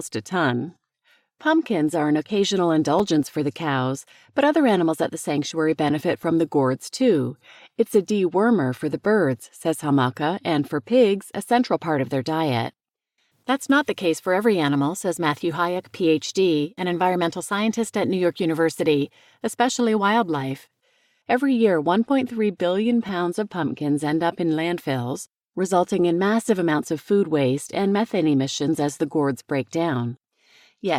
a ton. Pumpkins are an occasional indulgence for the cows, but other animals at the sanctuary benefit from the gourds too. It's a dewormer for the birds, says Halamka, and for pigs, a central part of their diet. That's not the case for every animal, says Matthew Hayek, PhD, an environmental scientist at New York University, especially wildlife. Every year, 1.3 billion pounds of pumpkins end up in landfills, resulting in massive amounts of food waste and methane emissions as the gourds break down. Yet,